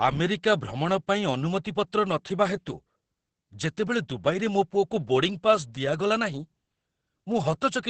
America ଭ୍ରମଣ ପାଇଁ ଅନୁମତିପତ୍ର ନଥିବା ହେତୁ, ଯେତେବେଳେ ଦୁବାଇରେ ମୋ ପୁଅକୁ ବୋର୍ଡ଼ିଙ୍ଗ ପାସ୍ ଦିଆଗଲା ନାହିଁ, ମୁଁ ହତଚକିତ